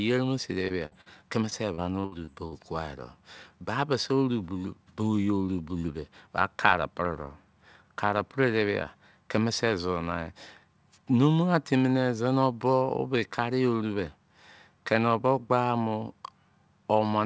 mo seri bia keme se ba no oru ba ro. Ba mise oru bo bolou ba kare pre do kare pre di bia keme se susu nau a numughan timi ne zime o bo o bo kare oru be kene o bo gba mo